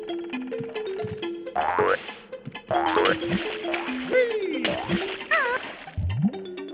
Huh?